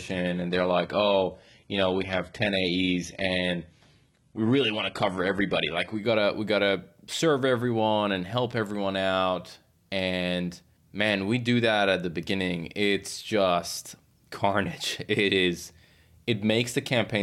and they're like, oh, you know, we have 10 AEs and we really want to cover everybody. Like we gotta we gotta serve everyone and help everyone out. And man, we do that at the beginning. It's just carnage. It is it makes the campaign